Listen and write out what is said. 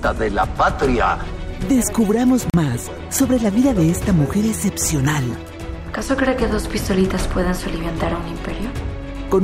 de la patria? Descubramos más sobre la vida de esta mujer excepcional. ¿Acaso cree que dos pistolitas pueden soliviantar a un imperio? Con